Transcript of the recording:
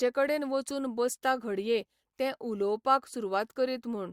कडेन वचून बसता घडये तें उलोवपाक सुरवात करीत म्हूण.